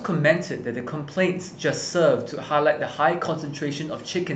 commented that the complaints just served to highlight the high concentration of chickens